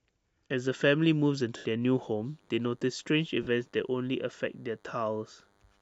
as A family moves into their new home they notice strange events that only affect their tiles